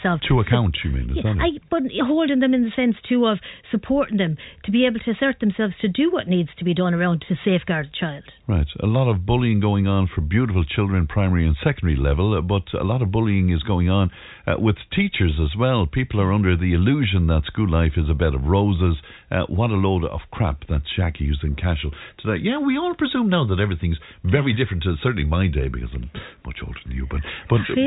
of to account. you mean? Is yeah, I, but holding them in the sense too of supporting them to be able to assert themselves to do what needs to be done around to safeguard a child. Right. A lot of bullying going on for beautiful children, primary and secondary level, uh, but a lot of bullying is going on uh, with teachers as well. People are under the illusion that school life is a bed of roses. Uh, what a load of crap! That's Jackie using in today. Yeah, we all presume now that everything's very different. To, certainly, my day because I'm much older than you. But but oh,